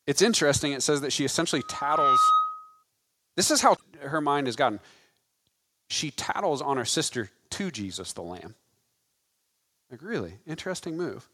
it's interesting. It says that she essentially tattles. This is how her mind has gotten. She tattles on her sister to Jesus the Lamb. Like, really? Interesting move.